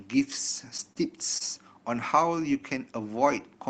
gives tips on how you can avoid